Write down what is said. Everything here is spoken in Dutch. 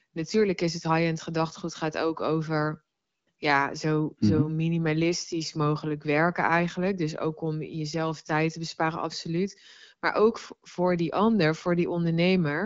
natuurlijk is het high-end gedachtgoed gaat ook over ja, zo, zo mhm. minimalistisch mogelijk werken eigenlijk. Dus ook om jezelf tijd te besparen, absoluut. Maar ook voor die ander, voor die ondernemer.